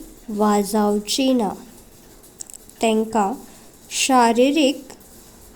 वाजवचुनाय। तेंका शारीरिक